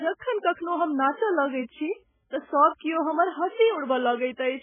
जखन कखनो हम नाचय लगैत छी तँ सभ क्यौ हमर हंसी उड़बय लगैत अछि।